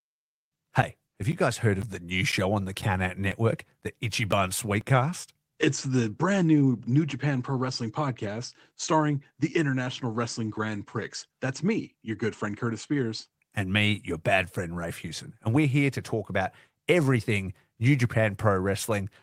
Have you guys heard of the new show on the Count Out Network, the Ichiban Sweetcast? It's the brand new New Japan Pro Wrestling podcast starring the International Wrestling Grand Prix. That's me, your good friend Curtis Spears. And me, your bad friend Rafe Houston. And we're here to talk about everything New Japan Pro Wrestling,